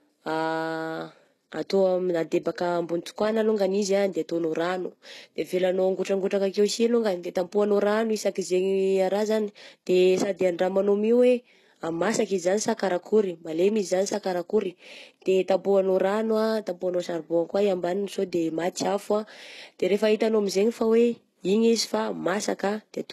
atao amin'ny adebaka ambony tokoagna alongany izy ah de ataonao rano, de avelanao angotrangotra akeo sy longany de tapohanao ragno isaky zegny a raha zagny, de sady andramanao my hoe a masaka izy zany sa karakory, malemy izy zany sa karakory, de tapohanao rano ah, tapohanao charbon koa i ambaniny sao de maty afo ah, de rehefa hitanao amizegny fa hoe igny izy fa masaka de